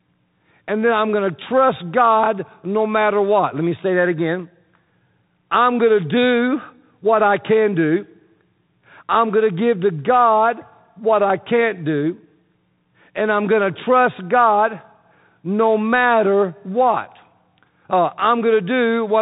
and then I'm going to trust God no matter what. Let me say that again. I'm going to do what I can do. I'm going to give to God what I can't do. And I'm going to trust God no matter what. Uh, I'm going to do what